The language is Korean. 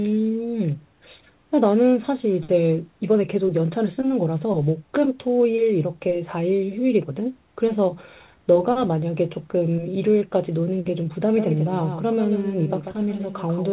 음. 근데 나는 사실 이제 이번에 계속 연차를 쓰는 거라서 목, 금, 토, 일 이렇게 4일 휴일이거든. 그래서 너가 만약에 조금 일요일까지 노는 게 좀 부담이 된다. 그러면은 2박 3일에서 강원도를